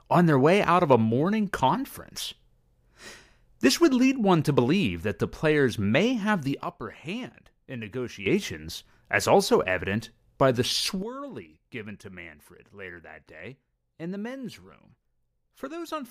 on their way out of a morning conference. This would lead one to believe that the players may have the upper hand in negotiations, as also evident by the swirly given to Manfred later that day in the men's room. For those